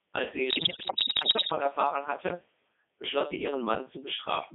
Als Irene schließlich doch davon erfahren hatte, beschloss sie, ihren Mann zu bestrafen.